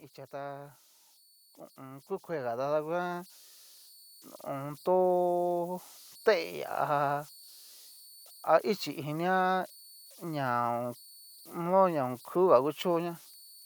ichá tá ho o on. ku kuega dada nguan mmm. to teilla a ichí inia ña modo na okuga kuchónña.